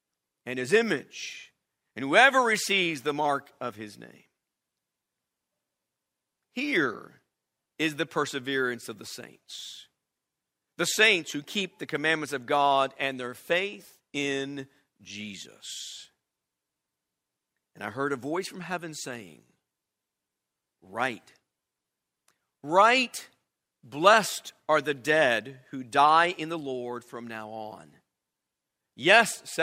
and his image, and whoever receives the mark of his name. Here is the perseverance of the saints, the saints who keep the commandments of God and their faith in Jesus. And I heard a voice from heaven saying, Write Write, blessed are the dead who die in the Lord from now on. Yes, says